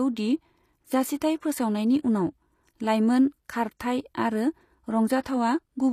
दि जासिथाइ फोसावनायनि उनाव लाइमोन, खारथाइ आरो रंजाथावा